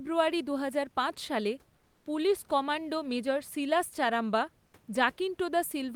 ফেব্রুয়ারী দুহাজার পাঁচ সালে, police commander major Silas Charamba Jacinto da silver